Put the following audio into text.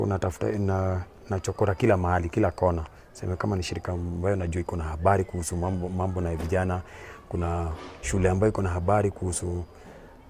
natafuta na, nachokora kila mahali, kila kona. Sema kama ni shirika ambayo najua iko na habari kuhusu mambo, mambo na vijana, kuna shule ambayo iko na habari kuhusu